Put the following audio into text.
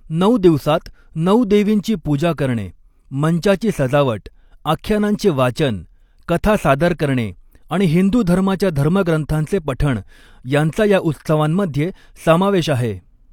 नऊ दिवसांत नऊ देवींची पूजा करणे, मंचाची सजावट, आख्यानांचे वाचन, कथा सादर करणे आणि हिंदू धर्माच्या धर्मग्रंथांचे पठण यांचा या उत्सवांमध्ये समावेश आहे.